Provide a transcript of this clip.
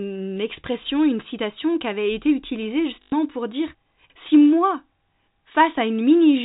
une expression, une citation qui avait été utilisée justement pour dire Si moi, face à une mini-jupe,